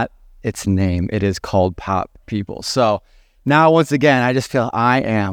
its name. It is called Pop People. So now, once again, I just feel I am